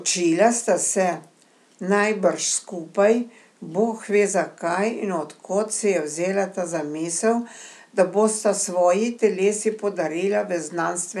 Odločila sta se, najbrž skupaj, bog ve zakaj in od kod se je vzela ta zamisel, da bosta svoji telesi podarila v znanstvene